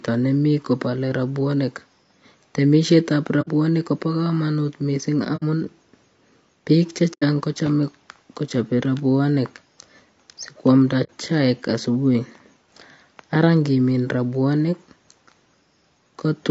nemii kobolei robuanik temishet ab robuanik Kobo komonut mising amun piik chechang kochomei kochobei robuanik sikwamda chaik asubuhi Ara ngimin robuanik ko